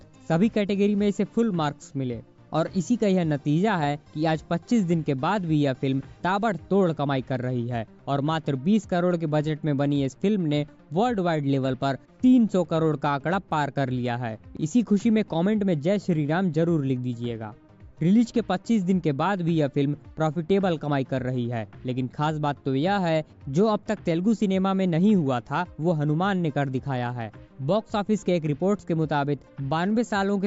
सभी कैटेगरी में इसे फुल मार्क्स मिले और इसी का यह नतीजा है कि आज 25 दिन के बाद भी यह फिल्म ताबड़तोड़ कमाई कर रही है और मात्र 20 करोड़ के बजट में बनी इस फिल्म ने वर्ल्ड वाइड लेवल पर 300 करोड़ का आंकड़ा पार कर लिया है इसी खुशी में कमेंट में जय श्री राम जरूर लिख दीजिएगा रिलीज के 25 दिन के बाद भी यह फिल्म प्रॉफिटेबल कमाई कर रही है लेकिन खास बात तो यह है जो अब तक तेलुगु सिनेमा में नहीं हुआ था वो हनुमान ने कर दिखाया है बॉक्स ऑफिस के एक रिपोर्ट के मुताबिक बानवे सालों के